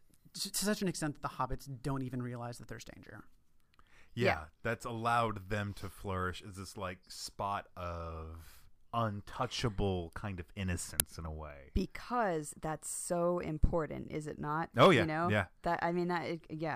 to such an extent that the hobbits don't even realize that there's danger. Yeah, yeah, that's allowed them to flourish is this like spot of untouchable kind of innocence in a way. Because that's so important, is it not? Oh yeah, you know? yeah. That I mean that it, yeah.